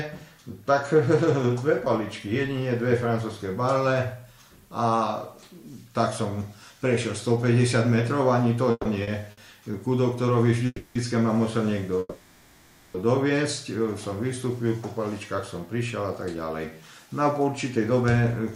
tak dve paličky, jedine dve francúzske barle a tak som prešiel 150 metrov, ani to nie. Ku doktorovi vždycky ma musel niekto doviesť, e, som vystúpil, po paličkách som prišiel a tak ďalej No a po určitej dobe,